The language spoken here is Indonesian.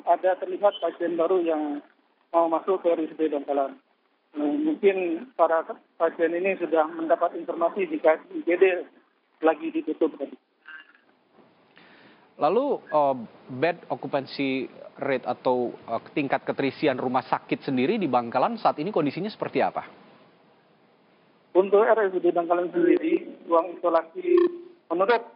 ada terlihat pasien baru yang mau masuk ke RSUD Bangkalan. Hmm, mungkin para pasien ini sudah mendapat informasi jika IGD lagi ditutup. Lalu uh, bed occupancy rate atau uh, tingkat keterisian rumah sakit sendiri di Bangkalan saat ini kondisinya seperti apa? Untuk RSUD Bangkalan sendiri, ruang isolasi menurut